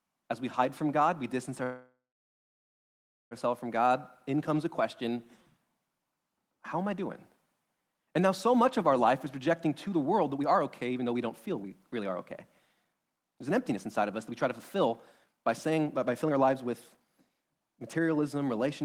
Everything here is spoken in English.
as we hide from God, we distance ourselves from God, in comes a question how am I doing? And now, so much of our life is rejecting to the world that we are okay, even though we don't feel we really are okay. There's an emptiness inside of us that we try to fulfill by saying, by, by filling our lives with materialism,